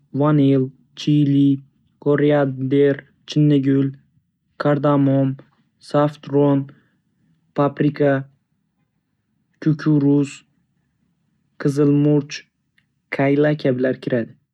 vanil, chili, koriander, chinnigul, kardamom, saftron, paprika, kukuruz yog‘i, qizil murch qayla kabilar kiradi.